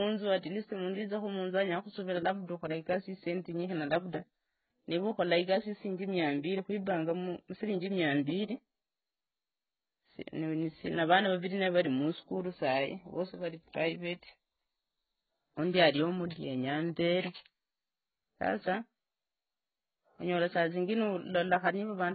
munzu at least mundu izaku munzu anyara kusuvila labda ukora igasi yi zisinde zinje. Na labda ive ukola iyasi yisiringi mia mbili. kwibanga misiringi mia mbili na vana variri nivari musukuru sai, na vosi vave mprivate, uhundi ariho mudi yenya ambore. Sasa unyora saa zingine ulola kari niva vandu